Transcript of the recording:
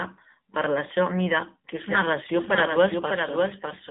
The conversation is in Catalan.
per la seva mida que és una ració per a dues persones.